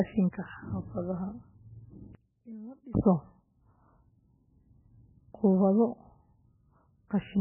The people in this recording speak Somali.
qashinka xaafadaha, in la dhiso goobaha